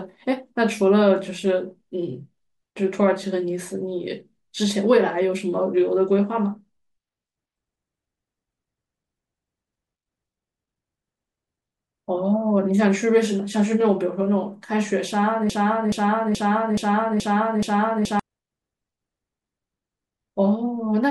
的，哎，那除了就是嗯，就是土耳其和尼斯，你之前未来有什么旅游的规划吗？哦，你想去瑞士，想去那种比如说那种看雪山啊那哦，那